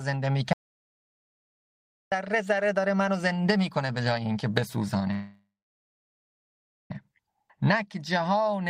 زنده میکرد ذره ذره داره منو زنده میکنه به جای اینکه بسوزانه نک جهان